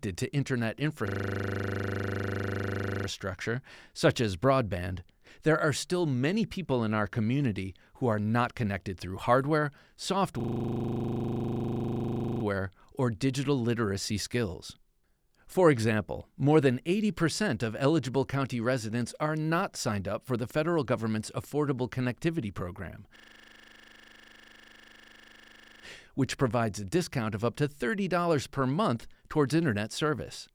to internet infrastructure, such as broadband, there are still many people in our community who are not connected through hardware, software, or digital literacy skills. For example, more than 80% of eligible county residents are not signed up for the federal government's Affordable Connectivity Program, which provides a discount of up to $30 per month towards internet service.